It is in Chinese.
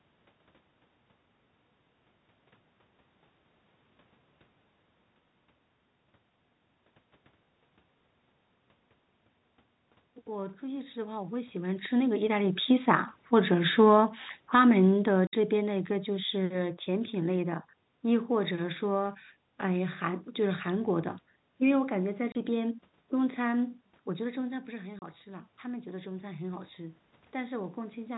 我出去吃的话，我会喜欢吃那个意大利披萨，或者说他们的这边的一个就是甜品类的，亦或者说，哎，韩就是韩国的，因为我感觉在这边中餐，我觉得中餐不是很好吃了，他们觉得中餐很好吃，但是我更倾向